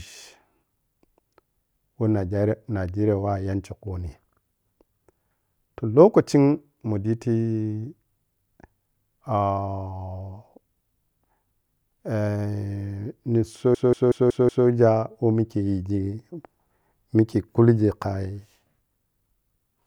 woh nijiriya woh yanchi kuni. joh lokaci mu ɓiti ah eh ni soja moh mikhe jigi mikhe kulji khai-khai